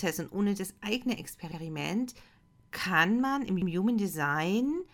und ohne das eigene Experiment kann man im Human Design